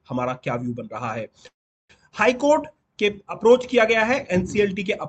हमारा क्या व्यू बन रहा है हाईकोर्ट के अप्रोच किया गया है एनसीएलटी के